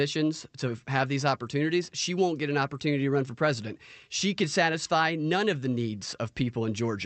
positions to have these opportunities, she won't get an opportunity to run for president. She could satisfy none of the needs of people in Georgia,